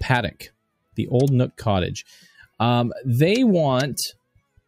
Paddock, the Old Nook Cottage. Um, they want